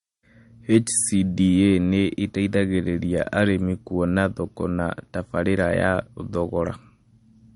HCDA nĩ ĩteithagia arĩmi kũona thoko na tabarira ya thogora